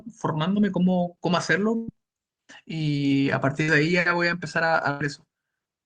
formándome cómo, cómo hacerlo, y a partir de ahí ya voy a empezar a, a ver eso.